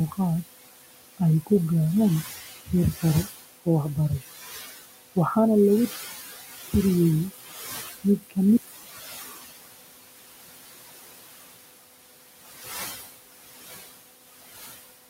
dulqaad ay ku gaaraan heer sare oo waxbarasho, waxaana lagu tiriyaa mid ka mid